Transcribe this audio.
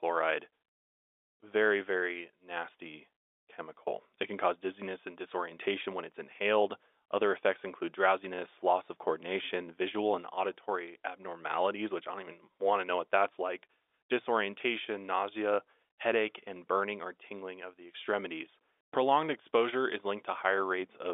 chloride, very, very nasty chemical. It can cause dizziness and disorientation when it's inhaled. Other effects include drowsiness, loss of coordination, visual and auditory abnormalities, which I don't even want to know what that's like, disorientation, nausea, headache, and burning or tingling of the extremities. Prolonged exposure is linked to higher rates of